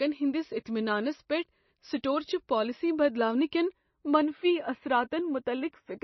ہندِس اطمیناننس پٮ۪ٹھ سٹور چہِ پالسی بدلاونہٕ کین منفی اثراتن مطلق فکر